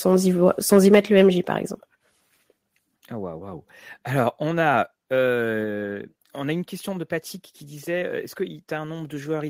sans, y, mettre le MJ, par exemple. Ah, waouh, waouh. Alors, on a, euh, on a une question de Patik qui disait euh, est-ce que tu as un nombre de joueurs